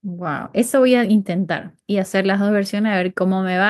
Wow, eso voy a intentar y hacer las dos versiones a ver cómo me va